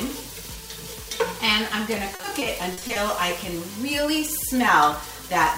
and I'm gonna cook it until I can really smell that